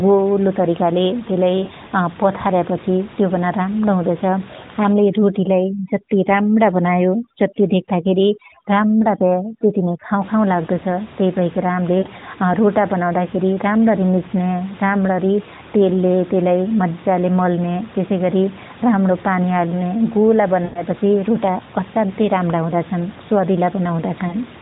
गोलो तरिकाले त्यइलाई अपथार्यापछि त्यो पन राम्णो हुदो छ । हाम्ले रोटीलाई जत्ती राम्णा बनायो त्यत्ती धेक्ताखेरी राम्णा भ्या त्यती नै खाउखाउ लाग्दो छ । त्यई भैखेर हाम्ले रोटा बनाउदा खेरी राम्णणी मिच्न्या राम्णणी तेलले त्यइलाई मज्जाले मल्न्या त्यसैगरी राम्णो पानी हाल्न्या गोला बनायापछी रोटा असाध्यै राम्णा हुदाछन् । स्वादीला पन हुदा छन्